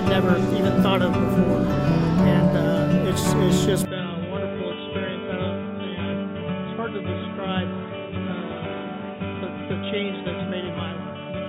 never even thought of before, and uh, it's it's just been a wonderful experience. I don't, it's hard to describe uh, the, the change that's made in my life